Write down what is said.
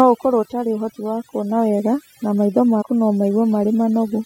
ũkorũo ũtarĩ ũhoti wa kuona wega, na maitho maku no maigue marĩ manogu.